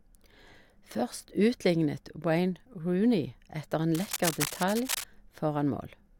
Først utliknet Wayne Rooney etter en lekker detalj foran mål.